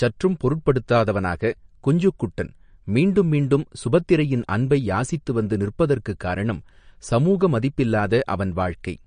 சற்றும் பொருட்படுத்தாதவனாக குஞ்ஞுக்குட்டன், மீண்டும் மீண்டும் சுபத்திரையின் அன்பை யாசித்து வந்து நிற்பதற்குக் காரணம், சமூக மதிப்பில்லாத அவன் வாழ்க்கை.